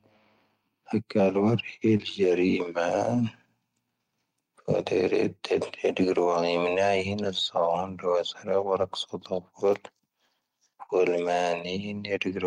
ⴰⵍⵡⴰⵔ ⴻⵍ-ⵊⴰⵔⵉⵎⴰⵏ. ⵇⴰⴷⴻⵔⴻ ⴷⴷⴰⴷ ⴻⴷⴳⵓⵔ ⵡⴰ ⵉⵎⵏⴰ ⵉⵀⵉⵏ ⴻⵍⵙoⴼⴰⵏⴷ ⵡⴰ ⵙⴰⵔⴰⵡⴰⴽ ⵙoⴼⴰⴷ. ⴳⵓⵍ ⵎⴰⵏⵉⵀⵉⵏ ⴻⴷⴳⵓⵔ